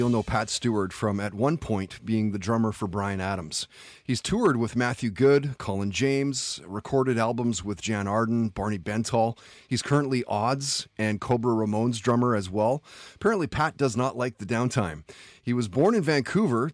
know Pat Steward from at one point being the drummer for Bryan Adams. He's toured with Matthew Good, Colin James, recorded albums with Jann Arden, Barney Bentall. He's currently Odds and Cobra Ramone's drummer as well. Apparently, Pat does not like the downtime. He was born in Vancouver,